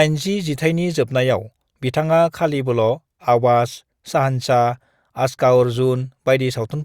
"80 जिथायनि जोबनायाव, बिथाङा खालिबोल' 'आवाज', 'शहंशाह', 'आज का अर्जुन' बायदि